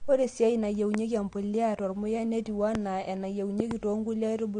Ore isae nayieunyieki embulia te ormuya netieu ake anaa nayieunyieki toonkulie aitbuli